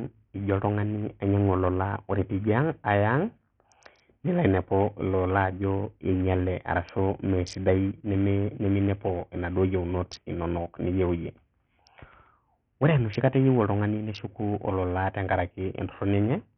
ijo oltungani ainyiangu olola ore pee ijo aya ang. nilo ainepu ilo ola ajo ingiale, mesidai, ashu neminepu inaduoo yieunot inonok niyieu iyie. ore enoshi kata, eyieu oltungani neshuku olola tenkaraki entoroni enye,